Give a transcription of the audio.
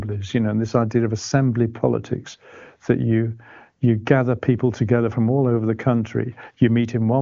You know, this idea of assembly politics that you you gather people together from all over the country, you meet in one